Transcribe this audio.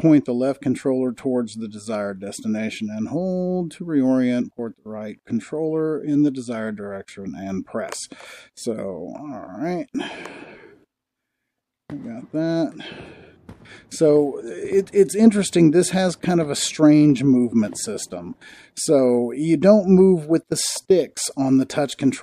point the left controller towards the desired destination and hold to reorient, port the right controller in the desired direction and press. So, all right, I got that. So it, it's interesting. This has kind of a strange movement system. So you don't move with the sticks on the touch